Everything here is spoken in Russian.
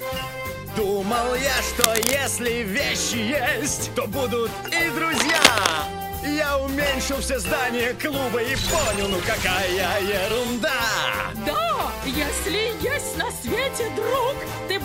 Думал я, что если вещи есть, то будут и друзья! Я уменьшил все здания клуба и понял, ну какая ерунда! Да, если есть на свете друг, ты